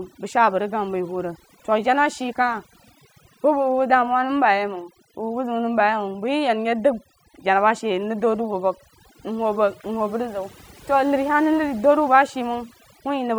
bəng shaa bang rig gan bəí wuh ríg dang a she kah bu bənga bəng da mu woh nəm ba yeh məng bu bəng bu zeun nən ba yeh məng bəng yeh yah nrig dəng dana ba she nríg deu a deu bu bəng nwub bəng nwuh bəng rig ziu to ner hah nəng lar deu a deu bəng a-səi məng nəng